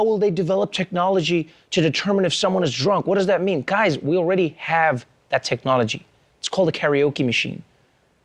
will they develop technology to determine if someone is drunk? What does that mean? Guys, we already have that technology. It's called a karaoke machine.